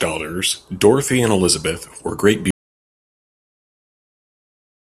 daughters, Dorothy and Elizabeth, were great